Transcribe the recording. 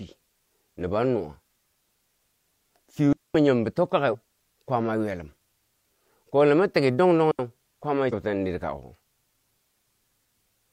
nubo an nuwa fiye wuro mi nyombo tok kageu kwaama a ywelum wo kole ma toki dong dongheu kwaama a chobten nirkako.